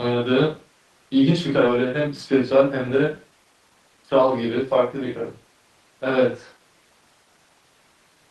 oynadığı İlginç bir karakter böyle hem spiritüel hem de kral gibi farklı bir karakter. Evet.